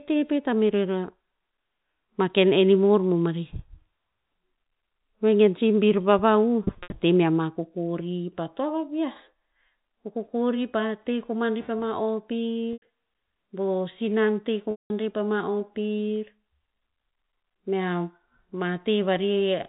pet a merer a, ma ken enimor bomarih. Vegen si bir vavahuh, pa te ma ama kokori ki pah toa vaviah. Ko kokori pa te koman rer pama o pir, bo sinan te koman rer pama o pir, mea ma te vari